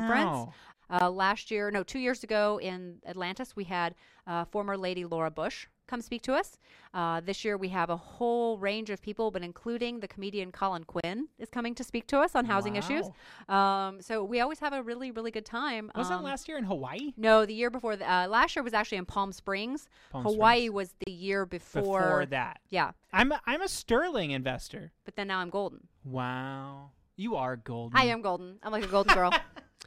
conference. Uh, last year, no, two years ago in Atlantis, we had uh, former Lady Laura Bush come speak to us. Uh, this year, we have a whole range of people, but including the comedian Colin Quinn is coming to speak to us on housing wow. issues. Um, so we always have a really, really good time. was that um, last year in Hawaii? No, the year before. The, uh, last year was actually in Palm Springs. Palm Hawaii Springs. was the year before. Before that. Yeah. I'm a, I'm a Sterling investor. But then now I'm Golden. Wow. You are golden. I am golden. I'm like a golden girl.